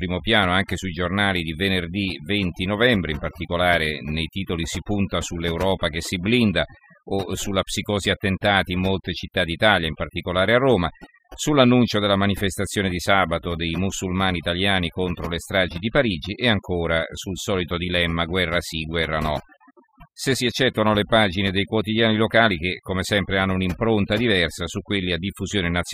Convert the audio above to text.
primo piano anche sui giornali di venerdì 20 novembre, in particolare nei titoli si punta sull'Europa che si blinda o sulla psicosi attentati in molte città d'Italia, in particolare a Roma, sull'annuncio della manifestazione di sabato dei musulmani italiani contro le stragi di Parigi e ancora sul solito dilemma guerra sì, guerra no se si eccettuano le pagine dei quotidiani locali che, come sempre, hanno un'impronta diversa, su quelli a diffusione